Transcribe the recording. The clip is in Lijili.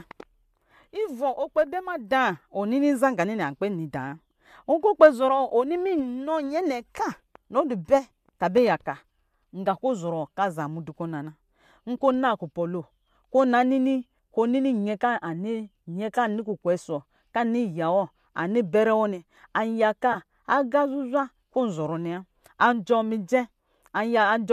aivɔ nkpɛ ma da ɔnini nza ganɛ nɛ ankpɛ nide wa nkɔ ɔ kpɛ ɔɔrɔ ɔhini ma nyɛ ka nɔ dɔ bɛ ka bɛ ya ka nga kɔ ɔzɔrɔ kɔ aza mudu kɔ nana. Nkɔ ɔna kupɔ lo kɔ nini nyɛ kɔ ani kukwɛ ɔsɔ wɔ nyɛ kɔ anɔ yɛ wɔ ani bɛrɛ wɔ nɛ an yaka aqa zuzwa kɔ ɔnzɔ rɔ nɛ wa anjɔ mijɛ wa anjɔ